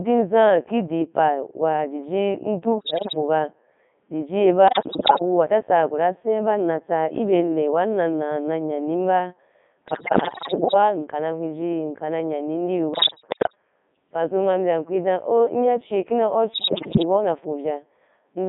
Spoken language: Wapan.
din zan idin pa wa jiji ndu abu wa voh ba, jiji ye ba, nba bu watsa tsa ku da pyi ba nnatsa ibe ni wa ina nan, nna nyani ba. Ka ba abu wa ka na wenji nkɛ na nyani iyo ba. Pazu ma mbya ku-yì dan “oh” iya chi kina au chi ya, ijiji ye ba una fovya indan